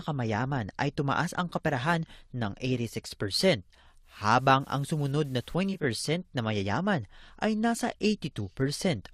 pinakamayaman ay tumaas ang kaperahan ng 86%, habang ang sumunod na 20% na mayayaman ay nasa 82%.